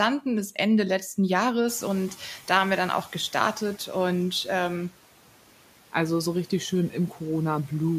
entstanden ist Ende letzten Jahres und da haben wir dann auch gestartet und ähm, also so richtig schön im Corona